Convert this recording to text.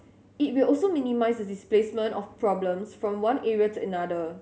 it will also minimise the displacement of problems from one area to another